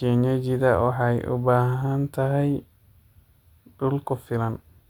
kienyejida waxay u baahan tahay dhul ku filan.